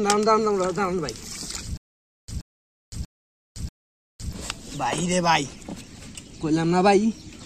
দাঁড়ান দাঁড়ান দাঁড়ান দাঁড়ান ভাই ভাই রে ভাই কইলাম না ভাই